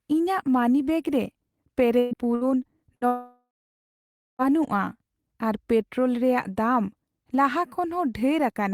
ᱤᱧᱟᱹᱜ ᱢᱟᱹᱱᱤᱵᱮᱜ ᱨᱮ ᱯᱮᱨᱮᱡ ᱯᱩᱨᱩᱱ ᱵᱟᱹᱱᱩᱜᱼᱟ ᱟᱨ ᱯᱮᱴᱨᱳᱞ ᱨᱮᱭᱟᱜ ᱫᱟᱢ ᱞᱟᱦᱟ ᱠᱷᱚᱱ ᱦᱚᱸ ᱰᱷᱮᱨ ᱟᱠᱟᱱᱟ